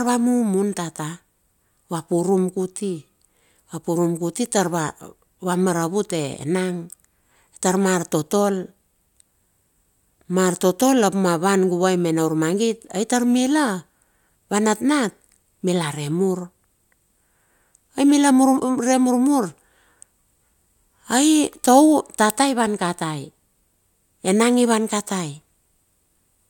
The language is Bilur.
tarva mumun tata, va purum kuti tar va maravut enang, tar mua artotol, mua artotol ap mua van guvai mena ur magit ai tar mila, ava natnat mila re mur ai mila re murmur, ai tou tata ivan katai, enang ivan katai,